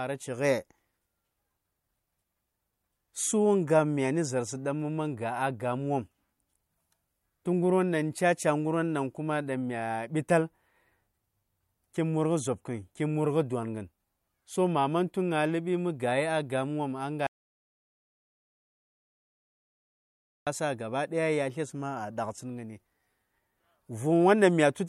fara cighə? su:ghən gam myani za:rsə daŋmə man ga a gam wopm,`duk gərwon daŋ ca ca: gərwonɗaŋ kuma ɗaŋ mya ɓital, kin murghə zhopkən, kin murghə dwa:ngən. So ma man tu ləbi məgai a gam wopm, yan yasa gaba daya yasles ma a ɗak tsəngəni. Vu:gən ɗaŋmya tu